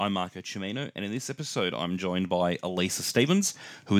I'm Marco Cimino, and in this episode, I'm joined by Elisa Stevens, who